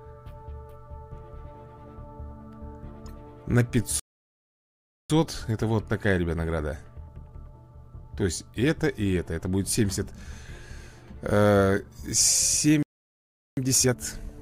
На 500 Это вот такая, ребят, награда То есть это и это Это будет 70 э, 70